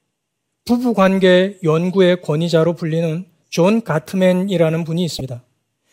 부부 관계 연구의 권위자로 불리는 존 가트맨이라는 분이 있습니다.